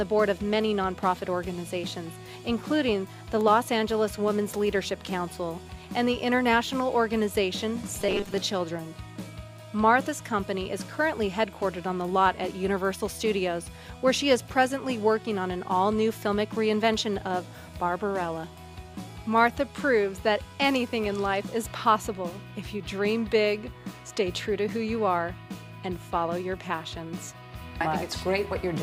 the board of many nonprofit organizations, including the Los Angeles Women's Leadership Council and the international organization Save the Children. Martha's company is currently headquartered on the lot at Universal Studios, where she is presently working on an all new filmic reinvention of Barbarella. Martha proves that anything in life is possible if you dream big, stay true to who you are, and follow your passions. I think it's great what you're